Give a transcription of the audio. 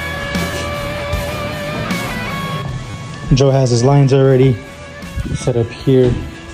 Joe has his lines already set up here.